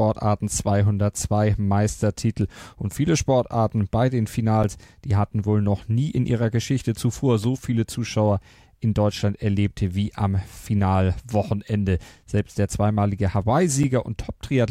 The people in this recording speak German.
Sportarten, 202 Meistertitel. Und viele Sportarten bei den Finals, die hatten wohl noch nie in ihrer Geschichte zuvor so viele Zuschauer in Deutschland erlebte wie am Finalwochenende. Selbst der zweimalige Hawaii-Sieger und Top-Triathlet